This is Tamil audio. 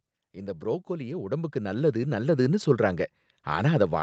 இந்த ப்ரோக்கோலிய உடம்புக்கு நல்லது நல்லதுனு சொல்றாங்க, ஆனா அத